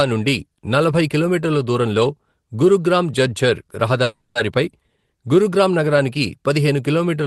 నుండి నలభై కిలోమీటర్ల దూరంలో, గురుగ్రామ్ ఝజ్జర్ రహదారిపై గురుగ్రామ్ నగరానికి పదిహేను కిలోమీటర్ల